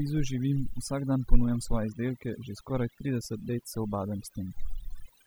blizu živim, vsak dan ponujam svoje izdelke, že skoraj trideset let se ubadam s tem.